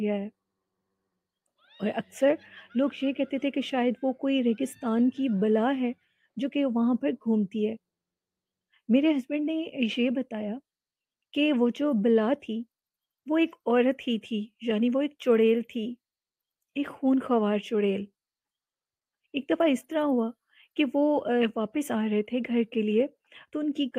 गया है और अक्सर लोग ये कहते थे कि शायद वो कोई रेगिस्तान की बला है जो कि वहाँ पर घूमती है मेरे हस्बैंड ने ये बताया कि वो जो बला थी वो एक औरत ही थी यानी वो एक चुड़ैल थी एक खून खवार चुड़ैल एक दफ़ा इस तरह हुआ कि वो वापस आ रहे थे घर के लिए तो उनकी